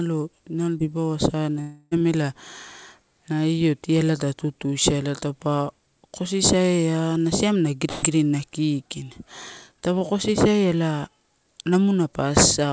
nalo, nalo dipauwa sa na siamet la, na io tialai tatutuisala au kosisaia na siam na girigirin na kikina. Taupa kosisai elae namuna pa as